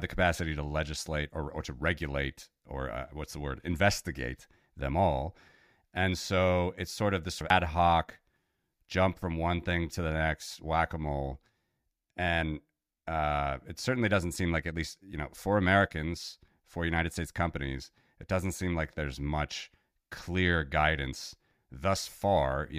the capacity to legislate or, or to regulate or uh, what's the word investigate them all and so it's sort of this ad hoc jump from one thing to the next whack-a-mole and uh, it certainly doesn't seem like at least you know for americans for united states companies it doesn't seem like there's much clear guidance thus far, you